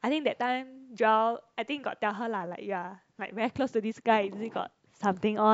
I think that time Joel I think got tell her lah like ya like very close to this guy is it got something on